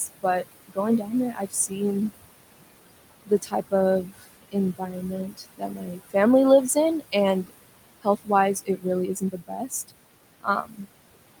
but going down there, I've seen the type of environment that my family lives in, and health wise, it really isn't the best. Um,